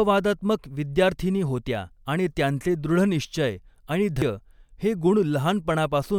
अपवादात्मक विद्यार्थिनी होत्या आणि त्यांचे दृढनिश्चय आणि धैर्य हे गुण लहानपणापासूनच